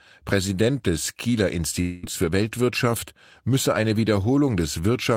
Präsident des Kieler Instituts für Weltwirtschaft, müsse eine Wiederholung des wirtschaftlich